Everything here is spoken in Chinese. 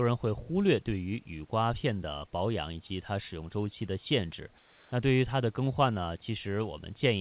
人会忽略对于雨刮片的保养以及它使用周期的限制。那对于它的更换呢，其实我们建